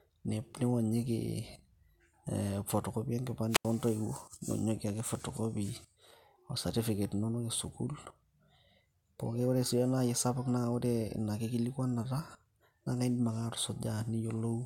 niwonyiki eh, photocopy enkipande ontoiwuo niwonyiki ake photocopy o certificate inonok esukul poki ore sii naaji esapuk naa ore ina kikilikuanata naa kaindim ake atusuja niyiolou